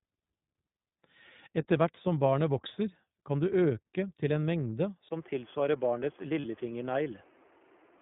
Etter hvert som barnet vokser, kan du øke til en mengde som tilsvarer barnets lillefingernegl.